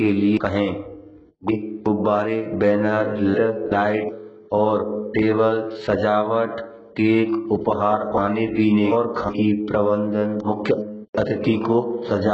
के लिए कहे। गुब्बारे, बैनर, लाइट और टेबल सजावट, केक, उपहार और खाने पीने की प्रबंधन मुख्य अतिथि को